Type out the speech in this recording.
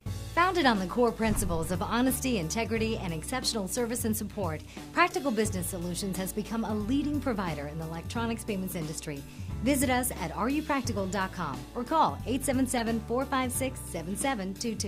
Founded on the core principles of honesty, integrity, and exceptional service and support, Practical Business Solutions has become a leading provider in the electronics payments industry. Visit us at rupractical.com or call 877 456 7722.